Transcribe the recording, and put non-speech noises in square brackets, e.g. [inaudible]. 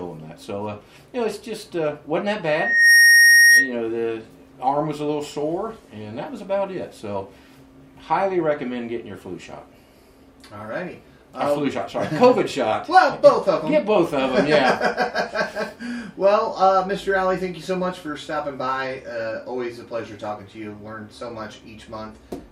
them that. So, uh, you know, it's just uh, wasn't that bad. I say, you know, the arm was a little sore, and that was about it. So, highly recommend getting your flu shot. All righty. a flu um, shot, sorry, [laughs] COVID shot. Well, both of them. Get both of them, yeah. [laughs] well, uh, Mr. Alley, thank you so much for stopping by. Uh, always a pleasure talking to you. Learned so much each month,